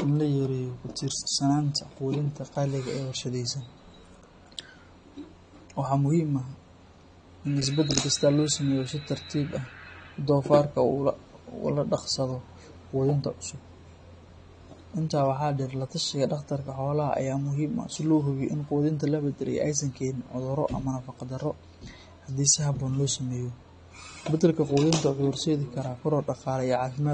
in la yareeyo ku tiirsanaanta quudinta qaaliga ah ee warshadaysan. Waxaa muhiim ah in isbeddel kasta la sameeyo si tartiib tartiib ah si dofarka uu ula qabsado quudinta cusub. Intaa waxaa dheer, la tashiga dhakhtarka xoolaha ayaa muhiim ah si loo hubiyo in quudinta la beddelay aysan keenin cudurro ama nafaqo darro. Haddii si habboon loo sameeyo, beddelka quudinta wuxuu horseedi karaa koror dhaqaale iyo caafimaad